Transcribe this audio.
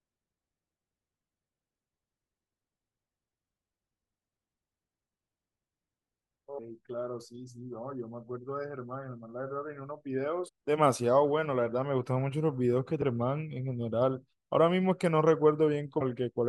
claro, sí, sí, no, yo me acuerdo de Germán, Germán la verdad tenía unos videos demasiado buenos, la verdad me gustaban mucho los videos que Germán en general. Ahora mismo es que no recuerdo bien como el que cuál